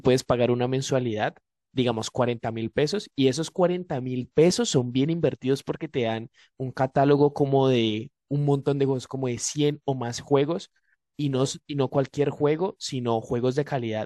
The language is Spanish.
puedes pagar una mensualidad, digamos, 40 mil pesos, y esos 40 mil pesos son bien invertidos porque te dan un catálogo como de un montón de juegos, como de 100 o más juegos y no, s- y no cualquier juego, sino juegos de calidad.